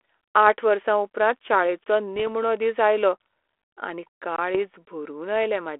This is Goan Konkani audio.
आठ वर्सां उपरांत शाळेचो निमणो दीस आयलो आनी काळीज भरून आयलें म्हाजें.